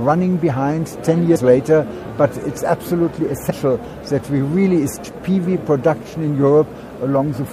running behind 10 years later, but it's absolutely essential that we really establish PV production in Europe along the